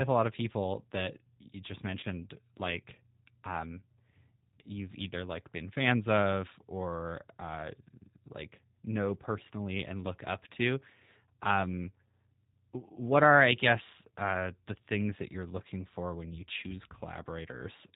with a lot of people that you just mentioned, like um, you've either like been fans of or uh, like know personally and look up to. Um, what are I guess uh, the things that you're looking for when you choose collaborators?